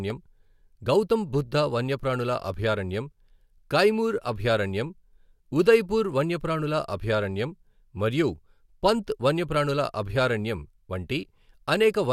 గౌతమ్ బుద్ధ వన్యప్రాణుల అభయారణ్యం, కైమూర్ అభయారణ్యం, ఉదయ్పూర్ వన్యప్రాణుల అభయారణ్యం మరియు పంత్ వన్యప్రాణుల అభయారణ్యం వంటి అనేక